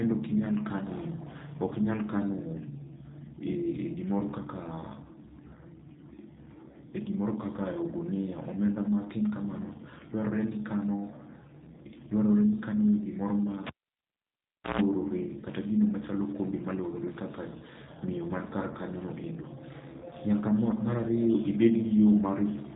okinyal kano e, okinyal kano e gimoro kaka, e gimoro kaka e ogunia. Omenda matin kamano dwarore ni ikano, dwarore ni ikano e gimoro lorore, kata gino ma chalo okombe malorore kaka miyo man kar kanyo noendo. Nyaka mar ariyo ibed gi yo mar